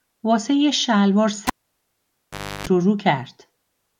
واسه یه شلوار صد و رو کرد